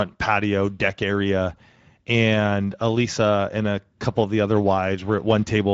patio deck area, and Alisa and a couple of the other wives were at one table,